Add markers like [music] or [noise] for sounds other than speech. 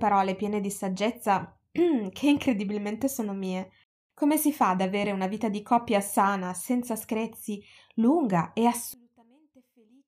parole piene di saggezza, [clears throat] che incredibilmente sono mie, come si fa ad avere una vita di coppia sana, senza screzzi, lunga e assolutamente felice